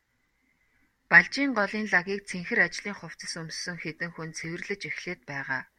Балжийн голын лагийг цэнхэр ажлын хувцас өмссөн хэдэн хүн цэвэрлэж эхлээд байгаа.